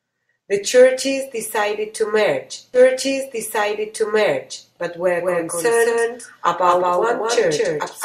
The churches decided to merge but were concerned about one church